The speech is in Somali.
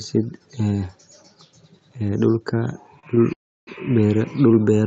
dulka dul beera